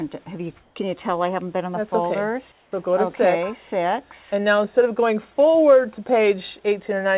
have you, can you tell I haven't been on the That's folders? Okay. So go to okay, six. six. And now instead of going forward to page 18 or